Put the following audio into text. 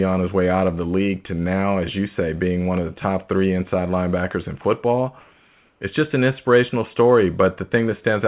on his way out of the league to now, as you say, being one of the top three inside linebackers in football. It's just an inspirational story. But the thing that stands